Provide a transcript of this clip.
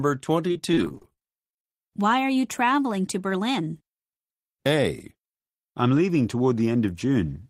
22. Why are you traveling to Berlin? A. I'm leaving toward the end of June.